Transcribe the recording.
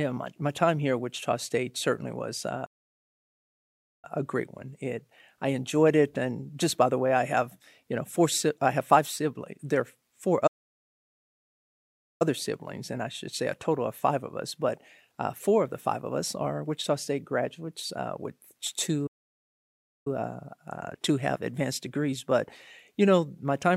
yeah, my, my time here at Wichita State certainly was uh, a great one. It I enjoyed it, and just by the way, I have you know four si- I have five siblings. There are four other siblings, and I should say a total of five of us. But uh, four of the five of us are Wichita State graduates, uh, with two uh, uh, two have advanced degrees. But you know, my time